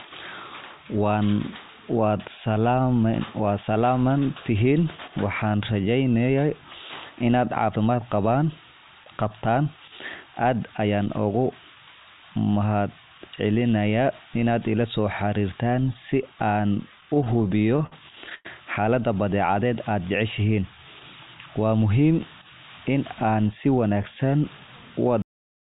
Warahmatullaahi Wabarakaatuh, Waad salaaman tihiin dhammaantiin, waxaan rajeynayaa inaad caafimaad qabtaan. Aad ayaan ugu mahadcelinayaa xiriirka aad ila soo sameyseen si aan u hubiyo xaaladda badeecaddii aad jecleysay. Waxaa muhiim ah in aan si wanaagsan u wada hadalno